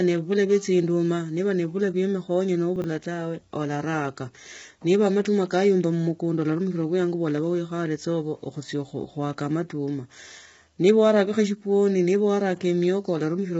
ni bibula bya chindumba nera bii ni bibula bya mukhonya nobula tawe olaraka niba amatuma kayomba mumukundu oki nimuhila buiyangu olabaki aikhali cho abo khuchia khuaka amatuma niba warakakho shipwonj niba waraka mioko ularumishila